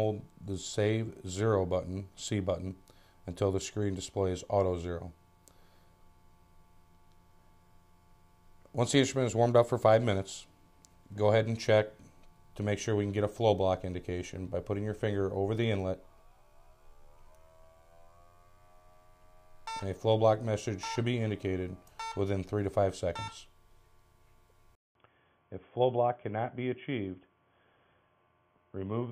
hold the save zero button, C button, until the screen displays auto zero. Once the instrument is warmed up for five minutes, go ahead and check to make sure we can get a flow block indication by putting your finger over the inlet A flow block message should be indicated within 3 to 5 seconds. If flow block cannot be achieved, remove